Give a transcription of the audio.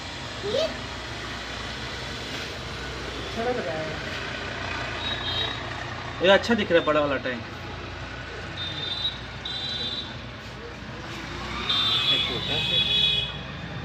ये अच्छा दिख रहा है बड़ा वाला टैंक